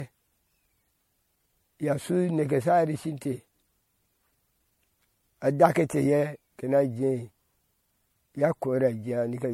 ya shu uneka sha rishinte a dakete ye kena jei na korajea